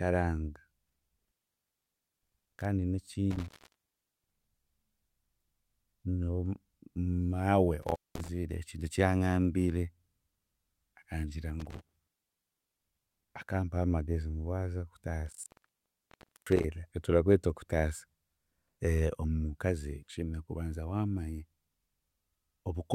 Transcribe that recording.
n'ekyaranga kandi n'ekindi nyowe maawe owanziire ekintu eki yangambiire akangira akampaho amagezi ngu waaza kutaasa okushwera itwe turakweta okutaasa, omukazi oshemeriire kubanza waamanya